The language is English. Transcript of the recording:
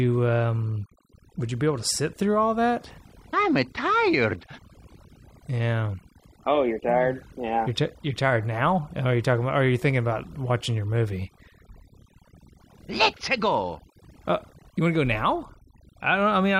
you um would you be able to sit through all that? I'm tired. Yeah. Oh, you're tired. Yeah. You're t- you're tired now? Or are you talking about? Or are you thinking about watching your movie? Let's go. Uh, you want to go now? I don't. I mean, I